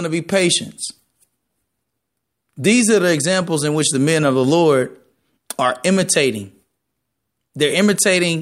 to be patience. These are the examples in which the men of the Lord are imitating. They're imitating